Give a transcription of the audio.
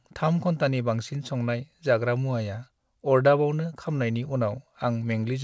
3 घन्टानि बांसिन संनाय जाग्रा मुवाया अर्दाबावनो खामनायनि उनाव आं